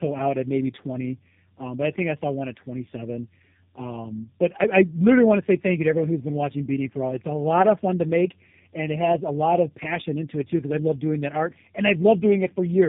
out at maybe 20, um, but I think I saw one at 27. Um, but I, I literally want to say thank you to everyone who's been watching Beating for All. It's a lot of fun to make, and it has a lot of passion into it too, because I love doing that art, and I've loved doing it for years,